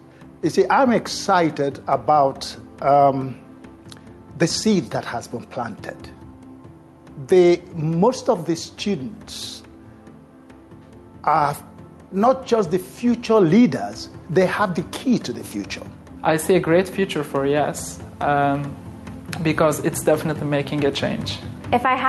You see, I'm excited about um, the seed that has been planted most of the students are not just the future leaders, they have the key to the future. I see a great future for YES um, because it's definitely making a change. If I had